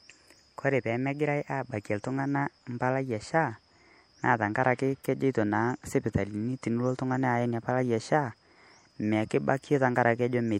Kore pee megirai aabakie iltung'ana empalai e SHA, naa tang'araki keijotoo naa sipitalini tiniloo ltung'ani ayaa enia mpalai e SHA neekibaakie tang'araki kejoo